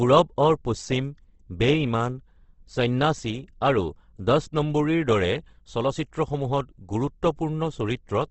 পুৰব ঔৰ পশ্চিম, বে-ইমান, সন্ন্যাসী, আৰু দস নম্বৰীৰ দৰে চলচ্চিত্ৰসমূহত গুৰুত্বপূৰ্ণ চৰিত্ৰত